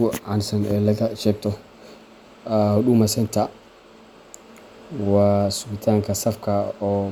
caansan ee laga sheegto Huduma Centre waa sugitaanka safka oo